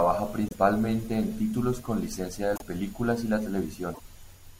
trabaja principalmente en títulos con licencia de películas y la televisión.